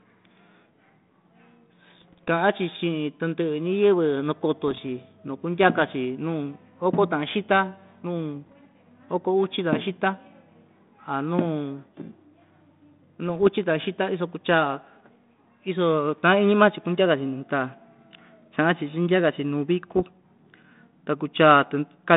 ka'an‑chi chi'in tandɨ'ɨ ñiyɨvɨ nakoto‑chi nukundyaka‑chi nuu oko ta'an xita nuu oko uchi ta'an xita a nuu nuu uchi ta'an xita iso kuchaa iso ta'an iñi maa‑chi kundyaka‑chi nu ta cha'an‑chi chandyaka‑chi nu viko ta kucha tɨ